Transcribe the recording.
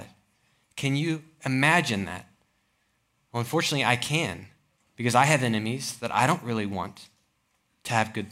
it. Can you imagine that? Well, unfortunately, I can, because I have enemies that I don't really want to have good